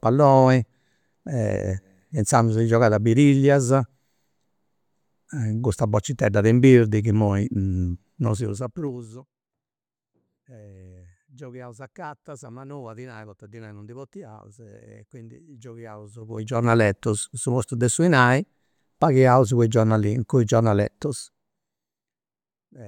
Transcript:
palloni e e insandus gioghiaus a birillias, custas bociteddas de imbirdi chi imoi non si usa prus, gioghiaus a cartas ma non a dinai poita dinai non ndi portiaus e quindi gioghiaus cun i' giornalettus, a su postu de su dinai paghiaus cu i'giornalinus cun i' giornalettus.